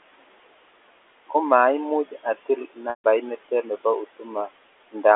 komaimuch atil nambait nitet bo hudum